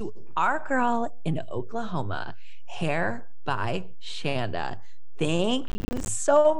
to our girl in Oklahoma, Hair by Shanda. Thank you so